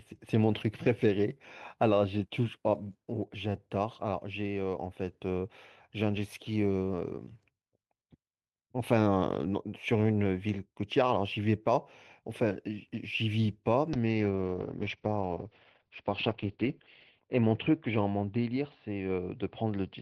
c'est- c'est mon truc préféré. Alors, j'ai toujours. oh, oh, j'adore. Alors, j'ai euh, en fait, euh, j'ai un jet ski euh, Enfin, euh, non, sur une ville côtière, alors j'y vais pas. Enfin, j- j'y vis pas, mais, euh, mais je pars, euh, je pars chaque été. Et mon truc, genre mon délire, c'est euh, de prendre le jet